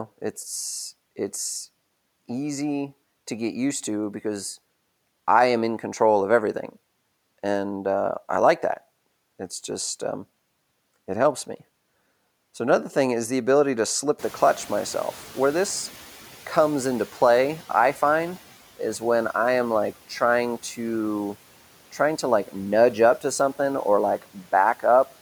It's it's easy to get used to because I am in control of everything. And uh, I like that. It's just, um, it helps me. So, another thing is the ability to slip the clutch myself. Where this comes into play, I find, is when I am like trying to trying to like nudge up to something or like back up